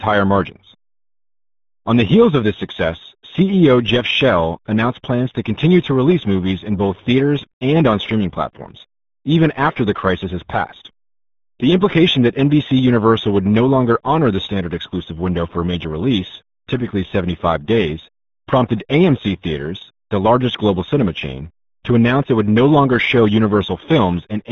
higher margins. On the heels of this success, CEO Jeff Shell announced plans to continue to release movies in both theaters and on streaming platforms, even after the crisis has passed. The implication that NBC Universal would no longer honor the standard exclusive window for a major release, typically 75 days, prompted AMC Theaters, the largest global cinema chain, to announce it would no longer show Universal films in